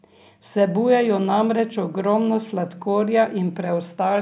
Vsebujejo namreč ogromno sladkorja in preostalih